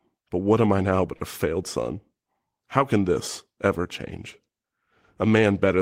but what am I now but a failed son? How can this ever change? A man better